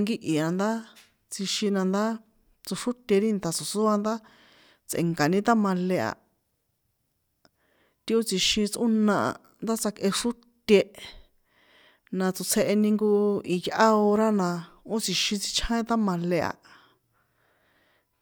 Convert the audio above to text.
takꞌenkíhi̱ ndá tsjixin nandá tsoxróte ri nṭa̱ tso̱sóa nandá tsjixin, ndá tsꞌe̱nkani támale a, ti ó tsjixin tsꞌóna a ndá tsjakꞌexróte na tsotsjeheni nko yꞌá hora na ó tsjixin tsíchján tamale a,